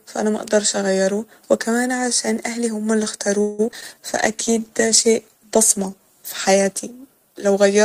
ف أنا مقدرش أغيره و كمان علشان أهلي هما اللي اختاروه فأكيد ده شئ بصمة ف حياتي لو غيرته